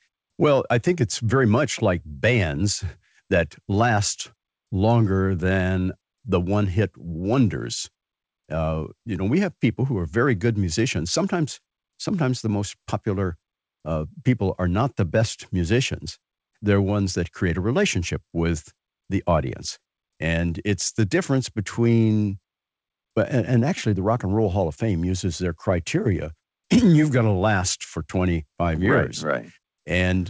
well i think it's very much like bands that last longer than the one hit wonders uh, you know we have people who are very good musicians sometimes sometimes the most popular uh, people are not the best musicians. They're ones that create a relationship with the audience. And it's the difference between, and, actually, the Rock and Roll Hall of Fame uses their criteria. You've got to last for 25 years. Right, right. And